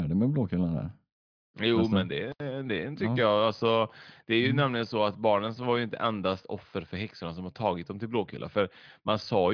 färdig med Blåkulla där? Jo, alltså. men det, det tycker ja. jag. Alltså, det är ju mm. nämligen så att barnen var ju inte endast offer för häxorna som har tagit dem till Blåkulla. För man sa